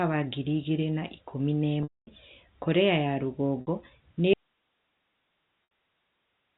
wa ngiri igĩrĩ na ikũmi na Korea ya rũgongo nĩ